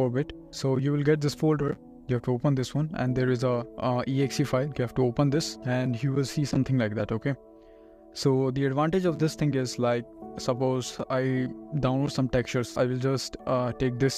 bit so you will get this folder you have to open this one and there is a, a exe file you have to open this and you will see something like that okay so the advantage of this thing is like suppose i download some textures i will just uh, take this